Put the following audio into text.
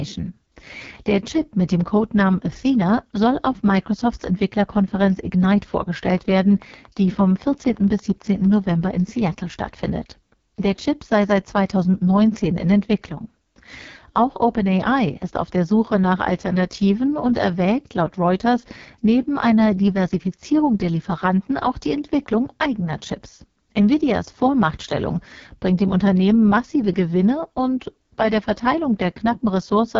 Der Chip mit dem Codenamen Athena soll auf Microsofts Entwicklerkonferenz Ignite vorgestellt werden, die vom 14. bis 17. November in Seattle stattfindet. Der Chip sei seit 2019 in Entwicklung. Auch OpenAI ist auf der Suche nach Alternativen und erwägt laut Reuters neben einer Diversifizierung der Lieferanten auch die Entwicklung eigener Chips. Nvidias Vormachtstellung bringt dem Unternehmen massive Gewinne und bei der Verteilung der knappen Ressource